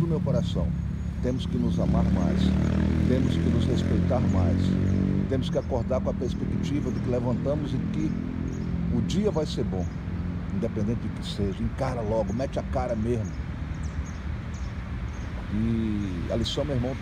do meu coração. Temos que nos amar mais, temos que nos respeitar mais, temos que acordar com a perspectiva de que levantamos e que o dia vai ser bom, independente de que seja. Encara logo, mete a cara mesmo. E a lição, meu irmão, está